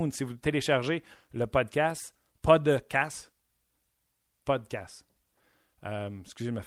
si vous téléchargez le podcast. Podcast. Podcast. Euh, excusez, je me